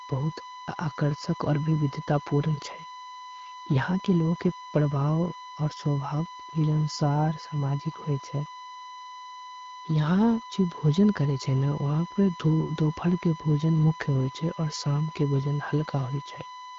आकर्षक आऊ विविधता पूर्ण होय छे। यहां के लोग के प्रभावस्वभाव मिलन सार सामाजिक। होय छे यहां दोपहर के मुख्य भोजन होय छे आऊर। रात के भोजन हल्का होय छे